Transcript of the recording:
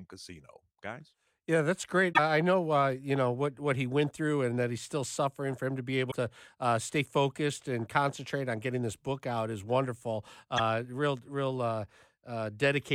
Casino. Guys? Yeah, that's great. I know uh, you know what what he went through, and that he's still suffering. For him to be able to uh, stay focused and concentrate on getting this book out is wonderful. Uh, real, real uh, uh, dedicated